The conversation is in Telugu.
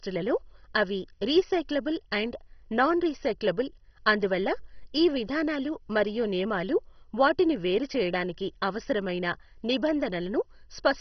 లలో అవి రీసైక్లబుల్ అండ్ నాన్ రీసైక్లబుల్, అందువల్ల ఈ విధానాలు మరియు నియమాలు వాటిని వేరుచేయడానికి అవసరమైన నిబంధనలను